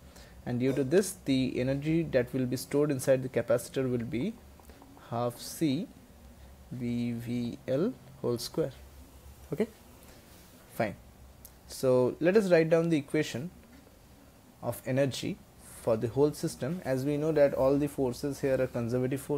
and due to this the energy that will be stored inside the capacitor will be half C BVL whole square okay fine so let us write down the equation of energy for the whole system as we know that all the forces here are conservative